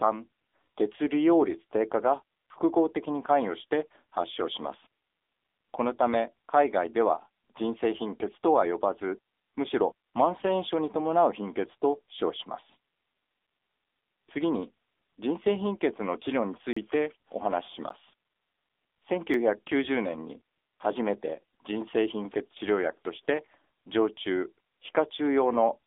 3、鉄利用率低下が複合的に関与して発症します。このため海外では人性貧血とは呼ばず、むしろ慢性炎症に伴う貧血と称します。次に、人性貧血の治療についてお話しします。1990年に初めて人性貧血治療薬として常駐、皮下中用の